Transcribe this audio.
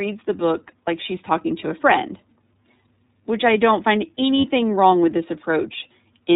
reads the book like she's talking to a friend, which I don't find anything wrong with this approach in